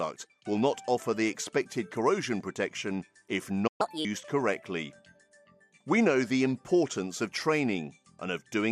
product will not offer the expected corrosion protection if not used correctly. We know the importance of training and of doing